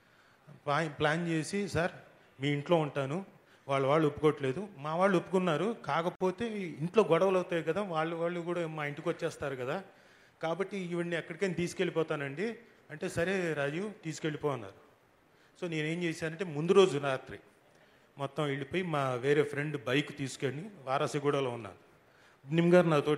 plan చేసి sir మీ ఇంట్లో ఉంటాను వాళ్ళ వాళ్ళు ఒప్పుకోవట్లేదు మా వాళ్ళు ఒప్పుకున్నారు కాకపోతే ఇంట్లో గొడవలు అవుతాయి కదా వాళ్ళు వాళ్ళు కూడా మా ఇంటికి వచ్చేస్తారు కదా కాబట్టి ఈవిడ్ని ఎక్కడికైనా తీసుకెళ్ళిపోతానండి అంటే సరే రాజు తీసుకెళ్ళిపో అన్నారు సో నేనేం చేశానంటే ముందు రోజు రాత్రి మొత్తం వెళ్ళిపోయి మా వేరే ఫ్రెండ్ బైక్ తీసుకెళ్ళి వారాసిగూడలో ఉన్నాను నిమ్ గారు నాతోటి